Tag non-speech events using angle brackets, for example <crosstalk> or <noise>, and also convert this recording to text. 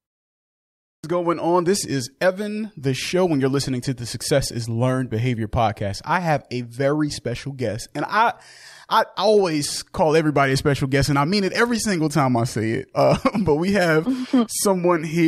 going on? This is Evan, the show when you're listening to the Success is Learned Behavior podcast. I have a very special guest, and I I always call everybody a special guest, and I mean it every single time I say it. Uh, <laughs> but we have <laughs> someone